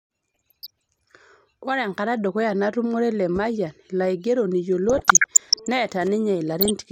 Ore ekata edukuya natumure Lemayian ilo aigeroni yioloti neeta ninye ilarin